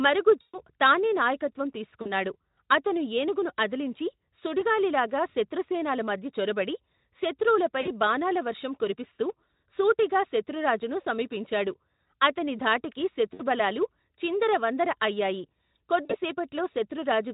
మరగుజ్జు తానే నాయకత్వం తీసుకున్నాడు. అతను ఏనుగును అదిలించి సుడిగాలిలాగా శత్రుసేనల మధ్య చొరబడి, శత్రువులపై బాణాలవర్షం కురిపిస్తూ, సూటిగా శత్రురాజును సమీపించాడు. అతని ధాటికి శత్రుబలాలు చిందర వందర అయ్యాయి. కొద్ది సేపట్లో శత్రురాజు